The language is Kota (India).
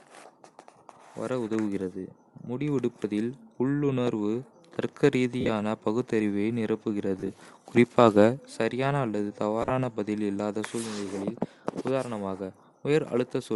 வர உதவுகிறது. முடிவெடுப்பதில், உள்ளுணர்வு தர்க்கரீதியான பகுத்தறிவை நிரப்புகிறது, குறிப்பாக சரியான அல்லது தவறான பதில் இல்லாத சூழ்நிலைகளில். உதாரணமாக, உயர் அழுத்த